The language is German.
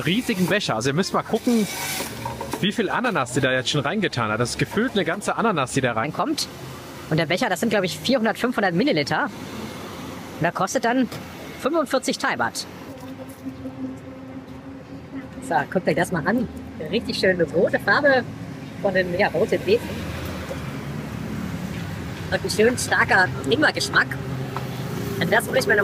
riesigen Becher. Also ihr müsst mal gucken, wie viel Ananas die da jetzt schon reingetan hat. Das ist gefühlt eine ganze Ananas, die da reinkommt. Und der Becher, das sind glaube ich 400, 500 Milliliter. Und da kostet dann 45 Taibat. So, guckt euch das mal an. Richtig schön mit rote Farbe von den ja, roten Beeten. Und ein schön starker Ingwergeschmack. Also das würde ich mir